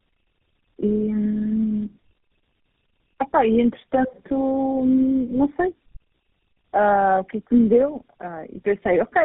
e, hum, opá, e entretanto, hum, não sei, ah, o que é que me deu. Ah, e pensei, ok,